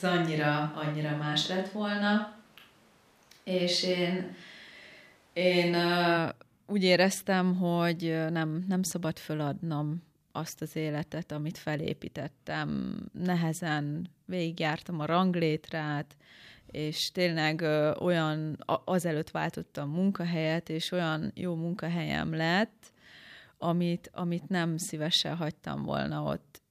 annyira, annyira más lett volna. És én, én úgy éreztem, hogy nem, nem szabad föladnom azt az életet, amit felépítettem. Nehezen végigjártam a ranglétrát, és tényleg ö, olyan, azelőtt váltottam munkahelyet, és olyan jó munkahelyem lett, amit, amit nem szívesen hagytam volna ott.